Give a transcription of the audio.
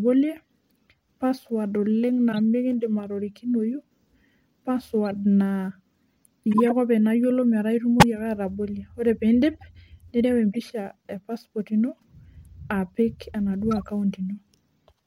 atobolie, password oleng naa mikindim atorikinoi, password naa iyie ake openy nayiolo metaa itumoki ake atabolie, ore piindim nirau empisha pasupot ino apik enaduo akaunt ino.